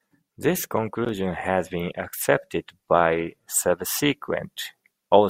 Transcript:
This conclusion has been accepted by subsequent